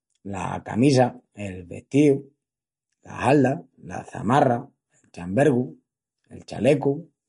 la camisa, el vestíu, la halda, la çamarra, el chambergu, el chalecu,